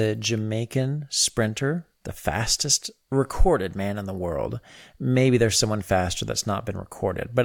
the Jamaican sprinter, the fastest recorded man in the world. Maybe there's someone faster that's not been recorded, but